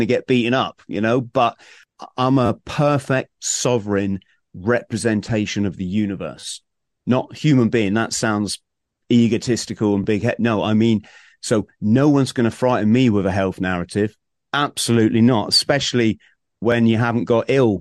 to get beaten up, you know. But I'm a perfect sovereign representation of the universe, not human being. That sounds egotistical and big head. No, I mean, so no one's going to frighten me with a health narrative. Absolutely not, especially when you haven't got ill